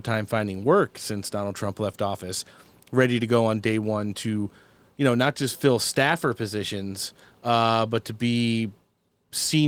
time finding work since Donald Trump left office, ready to go on day one to, you know, not just fill staffer positions, uh, but to be senior